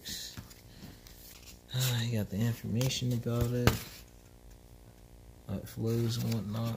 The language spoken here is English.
works. Uh, you got the information about it. How it flows and whatnot.